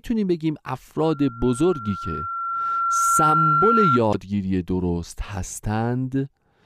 میتونیم بگیم افراد بزرگی که سمبل یادگیری درست هستند